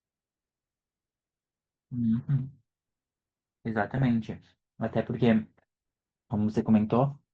Uhum, exatamente. Até porque, como você comentou,